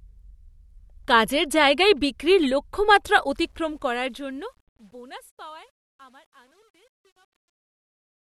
কাজের জায়গায় বিক্রির লক্ষ্যমাত্রা অতিক্রম করার জন্য বোনাস পাওয়ায় আমার আনন্দের সীমা পরিসীমা ছিল না!